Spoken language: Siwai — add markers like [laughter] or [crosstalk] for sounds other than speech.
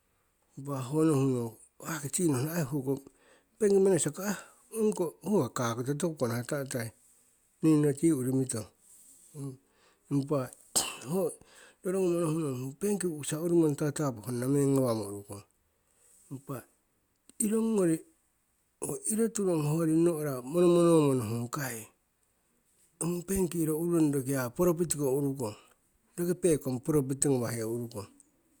Impa ho nohuhnong tinohno ai hoko bank manager ko ai hoko kakoto toku nahah ta'tai ninno ti uri mitong. Impa [noise] ho rorongumo nohuh nong ong bank u'kisa urumong tatapu honna meng ngawamo urukong. Impa irong ngori ho iro turong hoyori no'ra monomonomo nohungong kai ong bank iro urukong roki ya profit ko urukong, roki pekong profit ngawahe urukong